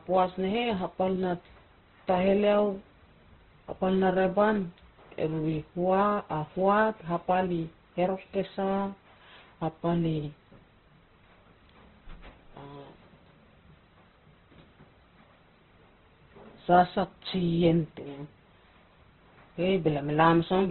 poaj ne heh, hapal na taheleo, hapal na revan eru i hoat, hapal i herok kesa, hapal i sasak jiien tun. Kei be lam e la hamas a mum